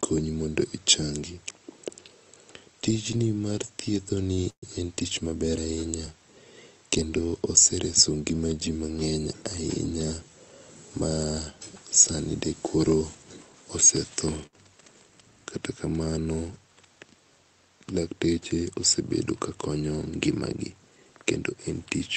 konyi mondo ichangi-. Tijni mar thiethoni en tich maber ahinya kendo osereso ngima ji mang'eny ahinya kata kamano dakteche osebedo kakonyo ngimagi kendo en tich